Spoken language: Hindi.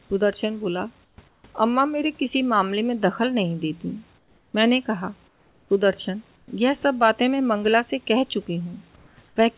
सुदर्शन बोला अम्मा मेरे किसी मामले में दखल नहीं देती मैंने कहा सुदर्शन यह सब बातें मैं मंगला से कह चुकी हूँ वह